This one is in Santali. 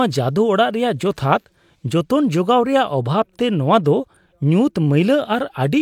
ᱡᱟᱹᱫᱩ ᱚᱲᱟᱜ ᱨᱮᱭᱟᱜ ᱡᱚᱛᱷᱟᱛ ᱡᱚᱛᱚᱱ ᱡᱚᱜᱟᱣ ᱨᱮᱭᱟᱜ ᱚᱵᱷᱟᱵᱽᱛᱮ ᱱᱚᱣᱟ ᱫᱚ ᱧᱩᱛ, ᱢᱟᱹᱭᱞᱟᱹ, ᱟᱨ ᱟᱹᱰᱤ